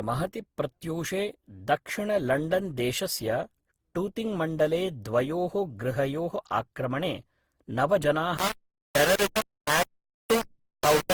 महति प्रत्यूषे दक्षिणलण्डन् देशस्य टूतिङ् मण्डले द्वयोः गृहयोः आक्रमणे नव जनाः टेररिसम् आक्ट् टु तौसेण्ड्